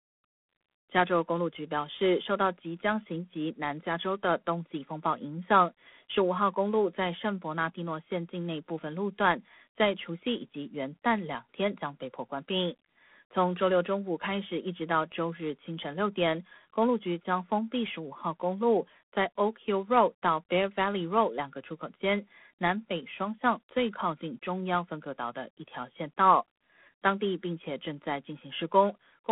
加州公路局表示，受到即将袭及南加州的冬季风暴影响，十五号公路在圣伯纳蒂诺县境内部分路段在除夕以及元旦两天将被迫关闭。从周六中午开始，一直到周日清晨六点，公路局将封闭十五号公路在 Oak Hill Road 到 Bear Valley Road 两个出口间南北双向最靠近中央分隔岛的一条线道。当地并且正在进行施工，公